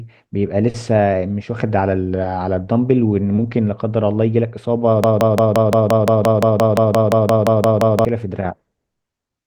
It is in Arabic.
بيبقى لسه مش واخد على ال- على الدمبل وان ممكن لا قدر الله يجي لك اصابة مشكلة في دراعك